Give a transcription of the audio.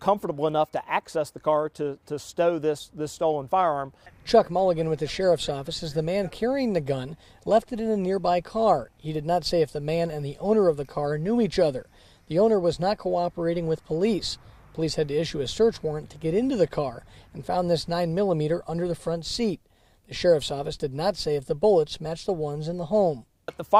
comfortable enough to access the car to, to stow this, this stolen firearm. Chuck Mulligan with the sheriff's office says the man carrying the gun left it in a nearby car. He did not say if the man and the owner of the car knew each other. The owner was not cooperating with police. Police had to issue a search warrant to get into the car and found this 9 millimeter under the front seat. The sheriff's office did not say if the bullets matched the ones in the home. The